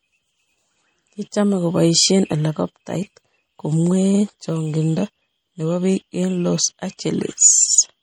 Kichome koboisie Helikoptait komwee chong'indo nebo biik eng Los Angeles